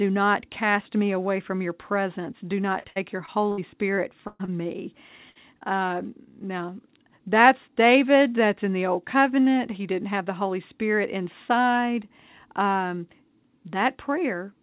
not cast me away from your presence. Do not take your Holy Spirit from me. Uh, now, that's David. That's in the Old Covenant. He didn't have the Holy Spirit inside. Um, that prayer